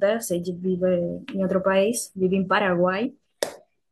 juntas. Ella vive en otro país, vive en Paraguay.